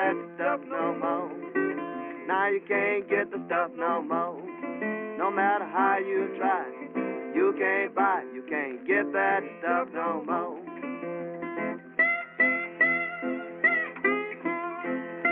stuff no more. Now you can't get the stuff no more. No matter how you try, you can't buy, you can't get that stuff no more.